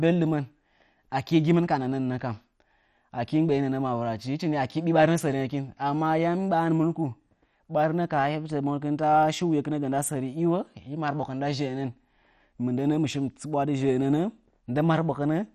belɗɨma. Akɨ gimɨn ka nənə'ənnə kam. Akɨ mgbai manurachin hɨchi nɨ akɨ ɓi ɓarin səringakin. Amma yam mgba'anmɨnku. Barinə ka heɓtə monkɨn shi nuyekɨna nda sərkɨn. I wo? Marɓokən nda zheənən. Mɨndənə mɨ shi tsɨɓwadɨ zeənənə nda marɓokənə